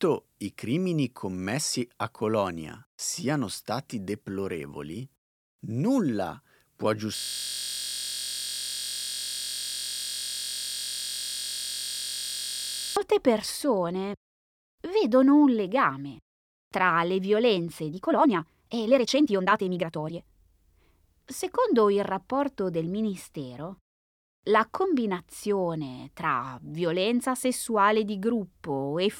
i crimini commessi a Colonia siano stati deplorevoli, nulla può giustificare molte persone vedono un legame tra le violenze di colonia e le recenti ondate migratorie. Secondo il rapporto del Ministero, la combinazione tra violenza sessuale di gruppo e